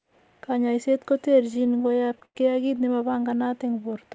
Konyoiset koterchin koyop ke ak kit nemapanganat en porto.